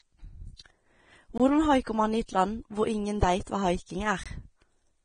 Hvordan haiker man i et land hvor ingen veit hva haiking er?